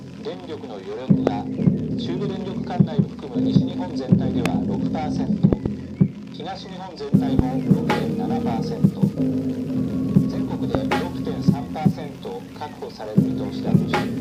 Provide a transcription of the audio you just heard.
電力の余力が中部電力管内を含む西日本全体では6%東日本全体も6.7%全国で6.3%確保される見通しだとしてい